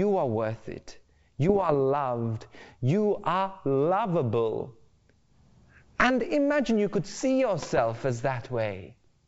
you are worth it. You are loved. You are lovable. And imagine you could see yourself as that way